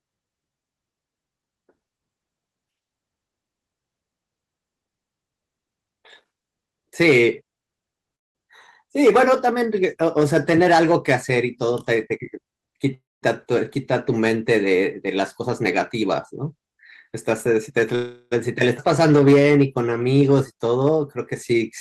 sí, sí, bueno, también, eh, o o sea, tener algo que hacer y todo te, te quita tu, eh, quita tu mente de, de las cosas negativas, ¿no? Estás, eh, si te, te- si te la estás pasando bien y con amigos y todo, creo que sí, sí